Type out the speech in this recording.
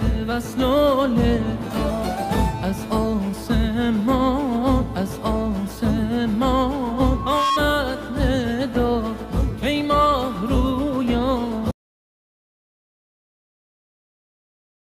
وصل و